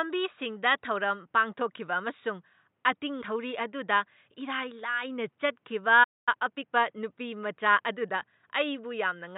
ꯂꯝꯕꯤꯁꯤꯡꯗ ꯊꯧꯔꯝ ꯄꯥꯡꯊꯣꯛꯈꯤꯕ ꯑꯃꯁꯨꯡ ꯑꯇꯤꯡꯕ ꯊꯧꯔꯤ ꯑꯗꯨꯗ ꯏꯔꯥꯏ ꯂꯥꯏꯅ ꯆꯠꯈꯤꯕ ꯑꯄꯤꯛꯄ ꯅꯨꯄꯤꯃꯆꯥ ꯑꯗꯨꯗ ꯑꯩꯕꯨ ꯌꯥꯝꯅ